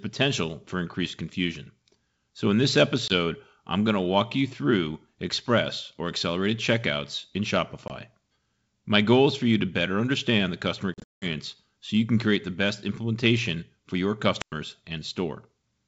potential for increased confusion. So, in this episode, I'm going to walk you through express or accelerated checkouts in Shopify. My goal is for you to better understand the customer experience so you can create the best implementation for your customers and store.